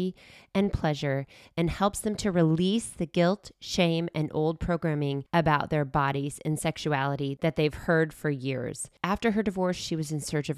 and pleasure and helps them to release the guilt, shame, and old programming about their bodies and sexuality that they've heard for years. After her divorce, she was in search of